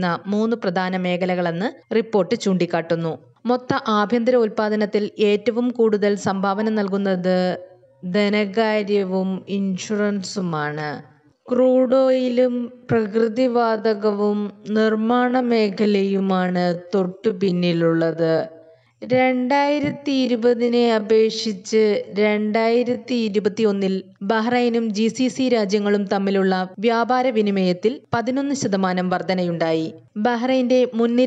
മൂന്ന് പ്രധാന മേഖലകളെന്ന് റിപ്പോർട്ട് ചൂണ്ടിക്കാട്ടുന്നു മൊത്ത ആഭ്യന്തര ഉൽപ്പാദനത്തിൽ ഏറ്റവും കൂടുതൽ സംഭാവന നൽകുന്നത് ധനകാര്യവും ഇൻഷുറൻസുമാണ് ക്രൂഡ് ഓയിലും പ്രകൃതിവാതകവും നിർമ്മാണ മേഖലയുമാണ് തൊട്ടുപിന്നിലുള്ളത് രണ്ടായിരത്തി ഇരുപതിനെ അപേക്ഷിച്ച് രണ്ടായിരത്തി ഇരുപത്തിയൊന്നിൽ ബഹ്റൈനും ജി സി സി രാജ്യങ്ങളും തമ്മിലുള്ള വ്യാപാര വിനിമയത്തിൽ പതിനൊന്ന് ശതമാനം വർധനയുണ്ടായി ബഹ്റൈന്റെ മുൻനിര